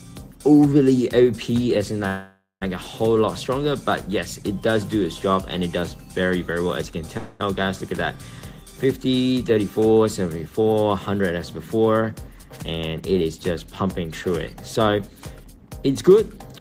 overly OP as in like a whole lot stronger but yes it does do its job and it does very very well as you can tell guys look at that 50 34 74 100 as before and it is just pumping through it so it's good